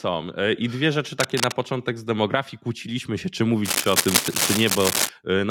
są. E, I dwie rzeczy takie na początek z demografii. Kłóciliśmy się, czy mówić o tym, czy nie, bo e, na